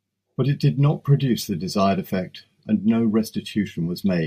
But it did not produce the desired effect and no restitution was made.